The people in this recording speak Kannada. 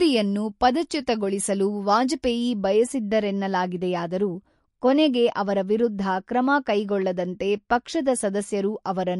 ಮೋದಿಯನ್ನು ಪದಚ್ಯುತಗೊಳಿಸಲು ವಾಜಪೇಯಿ ಬಯಸಿದ್ದರೆನ್ನಲಾಗಿದೆಯಾದರೂ ಕೊನೆಗೆ ಅವರ ವಿರುದ್ಧ ಕ್ರಮ ಕೈಗೊಳ್ಳದಂತೆ ಪಕ್ಷದ ಸದಸ್ಯರು ಅವರನ್ನು